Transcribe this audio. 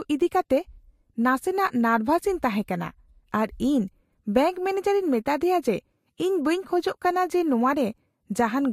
ᱤᱫᱤ ᱠᱟᱛᱮᱜ ᱱᱟᱥᱮ ᱱᱟᱜ ᱱᱟᱨᱵᱷᱟᱥ ᱤᱧ ᱛᱟᱦᱮᱸ ᱠᱟᱱᱟ ᱟᱨ ᱤᱧ ᱵᱮᱝᱠ ᱢᱮᱱᱮᱡᱟᱨᱤᱧ ᱢᱮᱛᱟᱫᱮᱭᱟ ᱡᱮ ᱤᱧ ᱵᱟᱹᱧ ᱠᱷᱚᱡᱚᱜ ᱠᱟᱱᱟ ᱡᱮ ᱱᱚᱣᱟᱨᱮ ᱡᱟᱦᱟᱱ